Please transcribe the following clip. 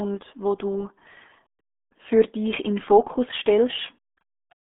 und wo du für dich in Fokus stellst.